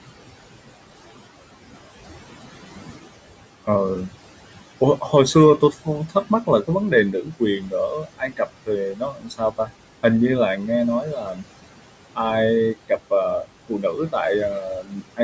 ừ Ủa, hồi xưa tôi ph- thắc mắc là cái vấn đề nữ quyền ở Ai Cập thì nó làm sao ta? Hình như là nghe nói là Ai Cập ờ, phụ nữ tại ờ, Ai